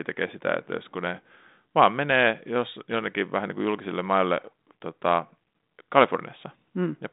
tekee sitä, että jos kun ne vaan menee jos jonnekin vähän niinku julkisille maille tota, Kaliforniassa mm. ja